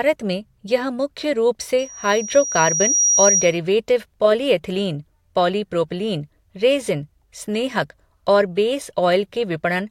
में, यह मुख्य रूप से हाइड्रोकार्बन और डेरिवेटिव पॉलीएथीलीन, पॉलीप्रोपीलीन, रेज़िन, स्नेहक और बेस ऑयल के विपणन